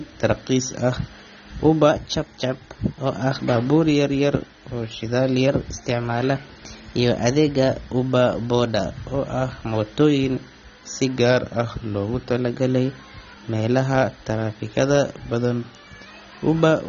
raqiis ah, Uber ChapChap oo ah baabuur yar yar oo shidaal yar isticmaala, iyo adeegga Uber Boda oo ah mootooyin si gaar ah loogu talagalay meelaha taraafikada badan. Uber